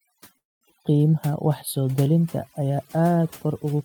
Qiimaha wax-soo-gelinta ayaa aad kor ugu